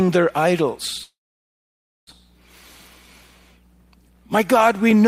their idols. My God, we